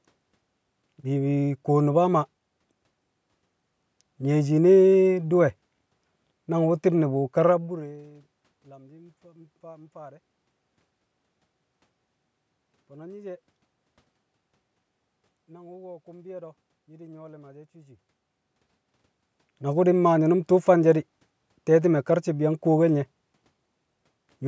di̱ shii kuwo Nu̱ba Maa, nyi̱yẹ shiine du̱wẹ, nang wu̱ ti̱b nu̱bu̱ kar a bur e lamshi̱ mfa- mfa- mfaa de. Fo̱no̱ nyi̱ she̱, nang wu̱ko̱ ku̱ mbi̱yo̱ do̱, nyi̱ nyu̱wo̱ li̱ma shẹ swi̱i̱ swi̱i̱. Na ku̱ mmaa nyinu̱m tu̱u̱ fanshẹ di̱, Te̱ti̱me̱ karci̱b yang kuwokel nyẹ,